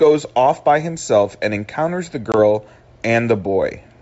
goes off by himself and encounters the girl and the boy.